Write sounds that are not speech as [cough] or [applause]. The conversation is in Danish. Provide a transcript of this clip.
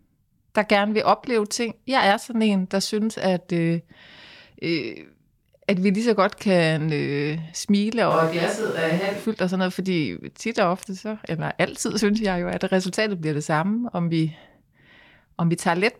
der gerne vil opleve ting. Jeg er sådan en, der synes, at øh, øh, at vi lige så godt kan øh, smile, og at glasset er halvt fyldt og sådan noget, fordi tit og ofte så, eller altid [laughs] synes jeg jo, at resultatet bliver det samme, om vi, om vi tager let